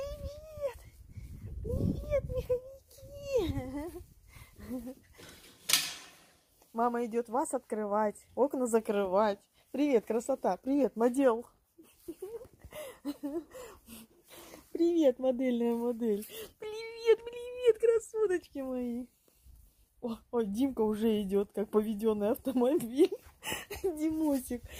привет! Привет, меховики! Мама идет вас открывать, окна закрывать. Привет, красота! Привет, модел! Привет, модельная модель! Привет, привет, красоточки мои! О, ой, Димка уже идет, как поведенный автомобиль. Димосик,